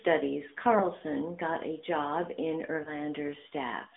studies Carlsson got a job in Erlander's staff.